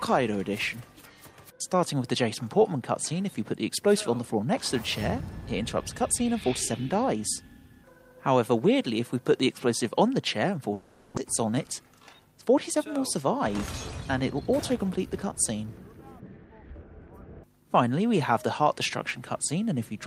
Hokkaido Edition. Starting with the Jason Portman cutscene, if you put the explosive on the floor next to the chair, it interrupts the cutscene and 47 dies. However, weirdly, if we put the explosive on the chair and sits on it, 47 will survive, and it will auto-complete the cutscene. Finally, we have the heart destruction cutscene, and if you drop